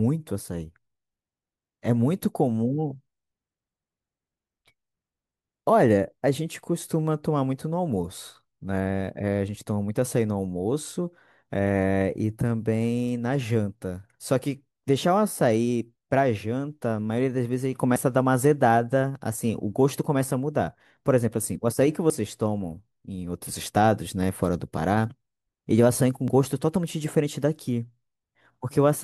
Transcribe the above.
muito açaí. É muito comum. Olha, a gente costuma tomar muito no almoço, né? Eh, a gente toma muito açaí no almoço, eh, e também na janta. Só que deixar o açaí pra janta, a maioria das vezes ele começa a dar uma azedada, assim, o gosto começa a mudar. Por exemplo, assim, o açaí que vocês tomam em outros estados, né, fora do Pará, ele é um açaí com gosto totalmente diferente daqui. Porque o